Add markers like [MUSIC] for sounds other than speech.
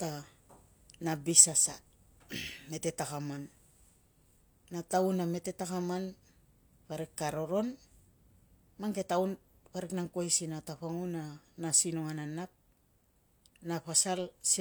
ta na abis a sa [NOISE] mete takaman. Na taun a mete takaman parik ka roron, mang ke taun parik na angkuai si na tapangun a na sinong ananap, na pasal si